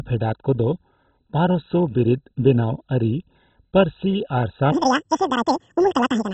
ᱯᱷᱮᱰᱟᱛ ᱠᱚᱫᱚ ᱯᱟᱨᱚᱥᱥᱚ ᱵᱤᱨᱤᱫ, ᱵᱮᱱᱟᱣ ᱟᱹᱨᱤ, ᱯᱟᱹᱨᱥᱤ ᱟᱨ ᱥᱟᱣᱦᱮᱫ ᱨᱮᱭᱟᱜ ᱮᱥᱮᱨ ᱫᱟᱨᱟᱭᱛᱮ ᱩᱢᱩᱞ ᱛᱟᱞᱟ ᱛᱟᱦᱮᱸ ᱠᱟᱱᱟ